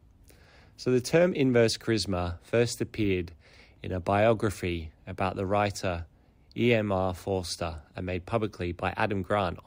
So, the term inverse charisma first appeared in a biography about the writer E.M.R. Forster and made publicly by Adam Grant on